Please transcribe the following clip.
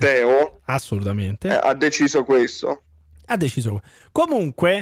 Matteo, assolutamente, eh, ha deciso questo. Ha deciso. Comunque,